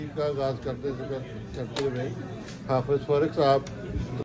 का आगाज़ करते करते हुए हाफिज़ फ़र्क साहब